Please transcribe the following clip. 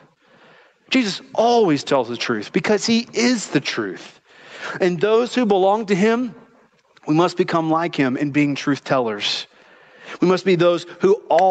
Jesus always tells the truth because he is the truth. And those who belong to him, we must become like him in being truth tellers. We must be those who